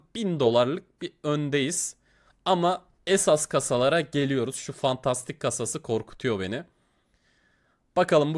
1000 dolarlık bir öndeyiz. Ama esas kasalara geliyoruz. Şu fantastik kasası korkutuyor beni. Bakalım bu